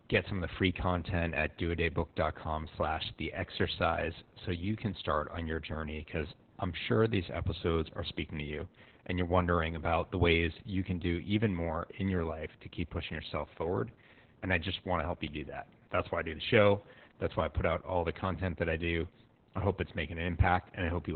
get some of the free content at doadaybook.com slash the exercise so you can start on your journey because i'm sure these episodes are speaking to you and you're wondering about the ways you can do even more in your life to keep pushing yourself forward and i just want to help you do that that's why i do the show that's why i put out all the content that i do i hope it's making an impact and i hope you